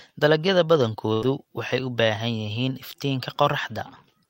Dalagyada badankoodu waxay u baahan yihiin iftiinka qorraxda.